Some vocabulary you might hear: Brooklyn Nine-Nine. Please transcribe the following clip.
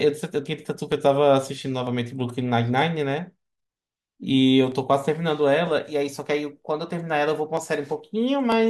Eu, eu tinha dito a tu que eu tava assistindo novamente Brooklyn Nine-Nine, né? E eu tô quase terminando ela. E aí, só que aí, quando eu terminar ela, eu vou pra uma série um pouquinho mais...